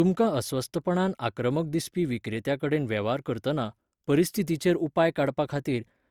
तुमकां अस्वस्थपणान आक्रमक दिसपी विक्रेत्या कडेन वेव्हार करतना, परिस्थितीचेर उपाय काडपा खातीर,